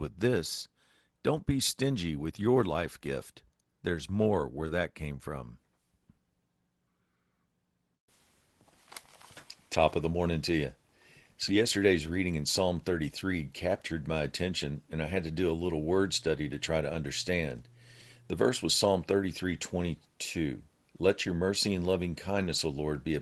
with this. Don't be stingy with your life gift. There's more where that came from. Top of the morning to you. So, yesterday's reading in Psalm 33 captured my attention, and I had to do a little word study to try to understand. The verse was Psalm 33:22. Let your mercy and loving kindness, O Lord, be